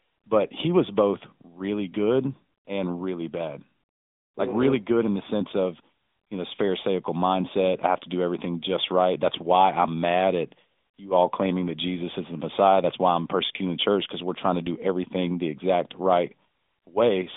But he was both really good and really bad. Like mm-hmm. really good in the sense of, you know, this pharisaical mindset. I have to do everything just right. That's why I'm mad at you all claiming that Jesus is the Messiah. That's why I'm persecuting the church because we're trying to do everything the exact right way.